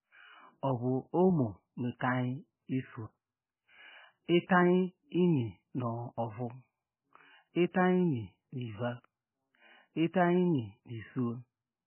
ovu omo mu itany iswon itany ini nu ovu itany ini nu iva itany ini nu iswon